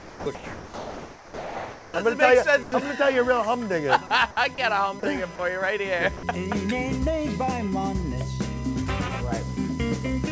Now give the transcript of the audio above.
go I'm gonna make sense. I'm gonna tell you a real humdinger. I got a humdinger for you right here. right.